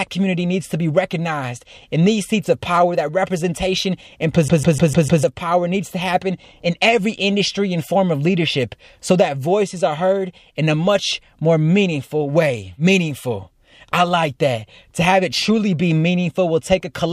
community needs to be recognized. In these seats of power, that representation in positions of power needs to happen in every industry and form of leadership so that voices are heard in a much more meaningful way. Meaningful. I like that. To have it truly be meaningful will take a